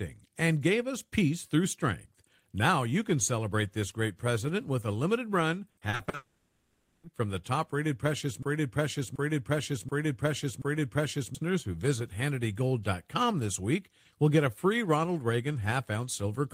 and gave us peace through strength. Now you can celebrate this great president with a limited run half ounce from the top rated precious listeners who visit HannityGold.com this week will get a free Ronald Reagan half ounce silver